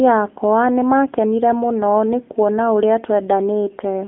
akwa nĩ maakenire mũno nĩ kuona ũrĩa twendanĩte